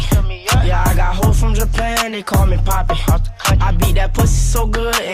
Yeah, I got hoes from Japan, they call me Poppy. I beat that pussy so good